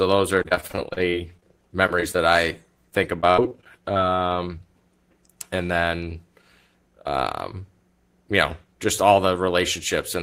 so those are definitely memories that I think about, um, and then um, you know just all the relationships and